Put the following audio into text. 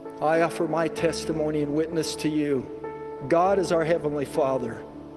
I offer my testimony and witness to you. God is our Heavenly Father.